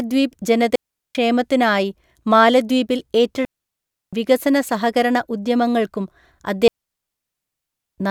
മാലദ്വീപ് ജനതയുടെ ക്ഷേമത്തിനായി മാലദ്വീപില്‍ ഏറ്റെടുത്തിട്ടുള്ള വികസന സഹകരണഉദ്യമങ്ങള്‍ക്കും അദ്ദേഹം